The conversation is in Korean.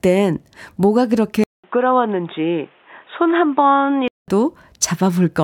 그땐 뭐가 그렇게 부끄러웠는지 손 한 번이라도 잡아볼